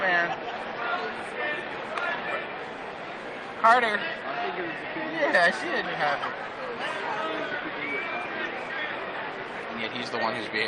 man. Carter. Yeah, she didn't have it. And yet he's the one who's